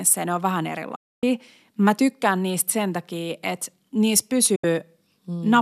ne on vähän erilaisia. Mä tykkään niistä sen takia, että niissä pysyy mm.